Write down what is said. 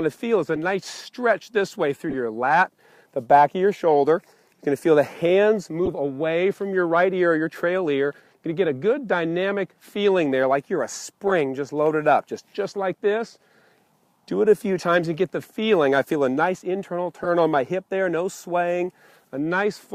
to feel is a nice stretch this way through your lat, the back of your shoulder. You're going to feel the hands move away from your right ear, your trail ear. You're going to get a good dynamic feeling there, like you're a spring just loaded up, just, just like this. Do it a few times and get the feeling. I feel a nice internal turn on my hip there, no swaying, a nice